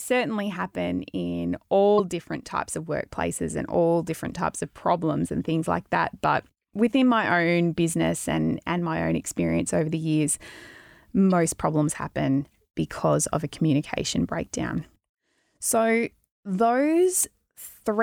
certainly happen in all different types of workplaces and all different types of problems and things like that. But within my own business and, and my own experience over the years, most problems happen because of a communication breakdown. So, those three